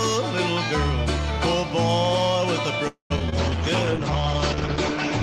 little girl, poor boy with a broken heart.